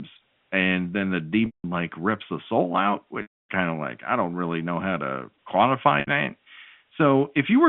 and then the demon like rips the soul out, which kind of like, I don't really know how to quantify that. So if you were